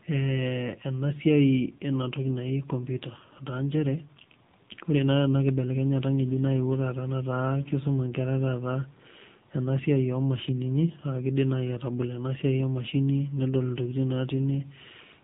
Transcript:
ena siaai ena toki naji computer, taa nchere ore naa tena kibelekenyata ngejuk naewuo netaa kisuma inkera ena siaai ooh mashinini, aa keidim naai atabol ena siaai enashini, nedol intokitin natii ine